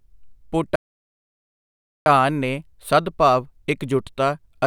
ਭੂਟਾਨ ਨੇ ਸਦਭਾਵ, ਇਕਜੁੱਟਤਾ